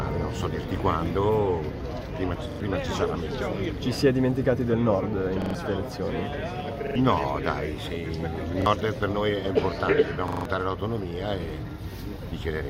non so dirti quando, prima, prima ci sarà meglio. Ci si è dimenticati del nord in queste elezioni? No, dai, sì. il nord per noi è importante, dobbiamo puntare all'autonomia e gli chiederemo